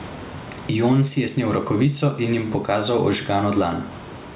Jon si je snel rokavico in jim pokazal ožgano dlan.